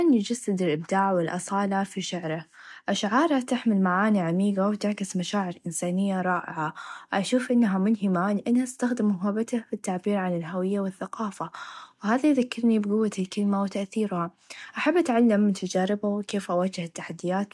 يچسد الإبداع و الأصاله في شعره أشعاره تحمل معاني عميقه و تعكس مشاعر انسانيه رائعه أشوف إنها مونهى معاني إنه استخدم موهبته في التعبير عن الهويه و الثقافه و هذا ذكرني بقوه الكلمه و تأثيرها احب اتعلم من تچاربه و كيف أواچه التحديات